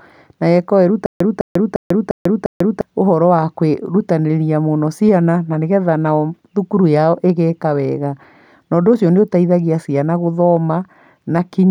ĩkerutanĩria ũhoro wa kwirutanĩria mũno ciana, na nĩgetha nao thukuru yao ĩgeka wega. Ũndũ ũcio nĩ ũteithagia ciana gũthoma na kinyi,